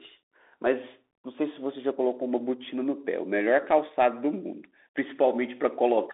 Mas não sei se você já colocou uma botina no pé, o melhor calçado do mundo, principalmente para colocar